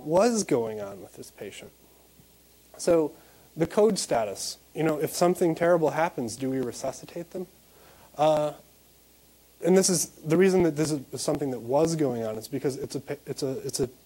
was going on with this patient? So, the code status. You know, if something terrible happens, do we resuscitate them? Uh, and this is the reason that this is something that was going on is because it's a, it's a, it's a